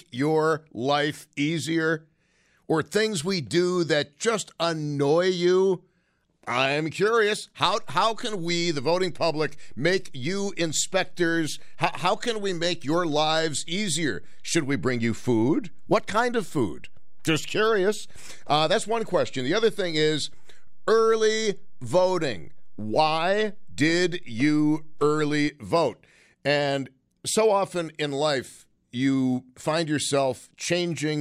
your life easier? or things we do that just annoy you? I'm curious. How how can we, the voting public, make you inspectors? How, how can we make your lives easier? Should we bring you food? What kind of food? Just curious. Uh, that's one question. The other thing is early voting. Why did you early vote? And so often in life, you find yourself changing